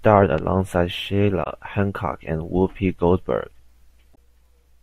starred alongside Sheila Hancock and Whoopi Goldberg.